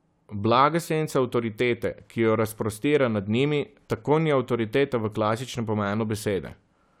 Blaga senca avtoritete, ki jo razprostira nad njimi, tako ni avtoriteta v klasičnem pomenu besede.